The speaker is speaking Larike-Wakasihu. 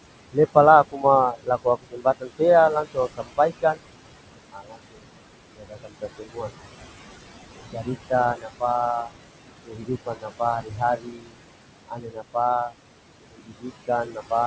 lepa laku ma, laku aku jembatan pea langsung au sampaikan a langsung ami adakan pertemuan ma, ami carita napa kehidupan napa hari-hari, ane napa pendidikan napa,